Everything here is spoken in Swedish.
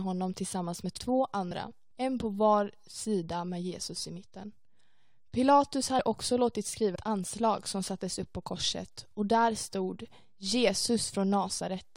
honom tillsammans med två andra, en på var sida med Jesus i mitten. Pilatus hade också låtit skriva ett anslag som sattes upp på korset och där stod Jesus från Nasaret,